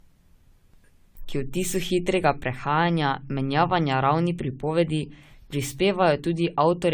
K vtisu hitrega prehajanja, menjavanja ravni pripovedi, prispevajo tudi avtorjeva